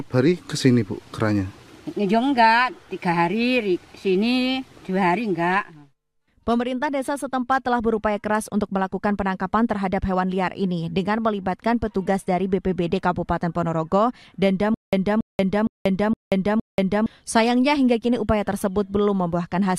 hari kesini bu keranya ya enggak tiga hari sini dua hari enggak Pemerintah desa setempat telah berupaya keras untuk melakukan penangkapan terhadap hewan liar ini dengan melibatkan petugas dari BPBD Kabupaten Ponorogo dan Damkar Sayangnya hingga kini upaya tersebut belum membuahkan